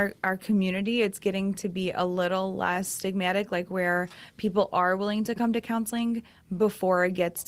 our community, it's getting to be a little less stigmatic, like where people are willing to come to counseling before it gets